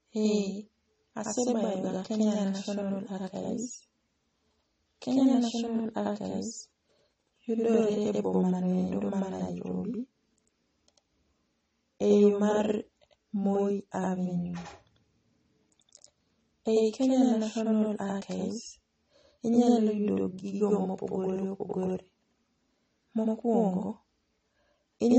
Eh asebayoga Kenya National Archives. Kenya National Archives yudore e bomano endo ma Nairobi e yo mar Moi avenue. E i Kenya Nationa Archives, inyalo yudo gigo mopogore opogore. Mokwongo,